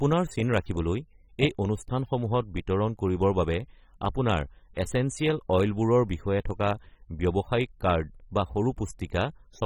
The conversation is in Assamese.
আপোনাৰ চিন ৰাখিবলৈ, এই অনুস্থানসমূহত বিতৰণ কৰিবৰ বাবে আপোনাৰ এচেঞ্চিয়েল অইলবোৰৰ বিষয়ে থকা ব্যবসায়িক কাৰ্ড বা সৰু পুস্তিকা